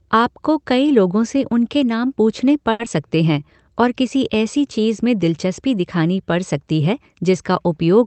आपको कई लोगों से उनके नाम पूछने पड़ सकते हैं और किसी ऐसी चीज़ में दिलचस्पी दिखानी पड़ सकती है जिसका उपयोग